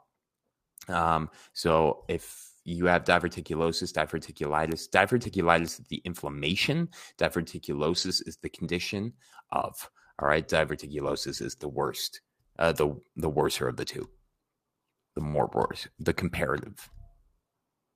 Um, so if you have diverticulosis, diverticulitis, diverticulitis is the inflammation, diverticulosis is the condition of. All right, diverticulosis is the worst, uh, the the worser of the two, the more worse, the comparative.